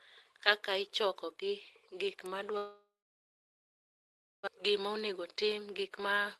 kaka ichoko gi, gik madwarore gimo nego tim gik